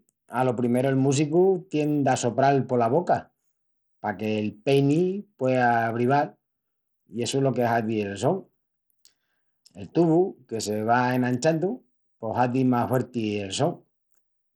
alo primeru el músicu tien d'assopral pola boca paque'l peini puea brival i essu es lo que hazi el son. El tubu, que se va enanchandu pos hazi más huerti el son.